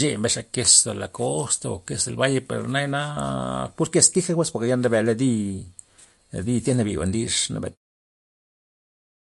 ncheya mbesxa kes nzo la kosta o kes del balle per nayana pur kes tija' jwez porke nbela di'-di' tient nabi'ba ndixa benta ngoxey leney jwa'na